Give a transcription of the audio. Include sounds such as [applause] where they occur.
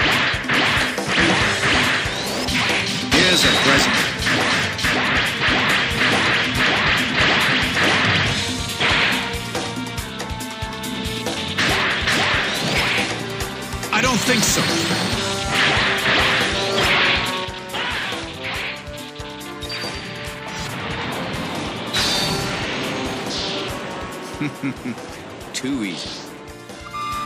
Here's a present. I don't think so. [laughs] Too easy.